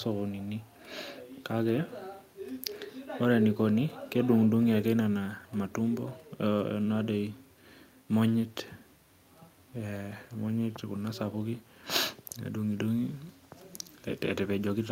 sokonini aa ore enaikoni naa kedung'idung'i ake nena monyit, kuna sapukin etapejoki